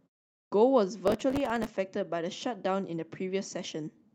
gold was virtually unaffected by the shutdown in the previous session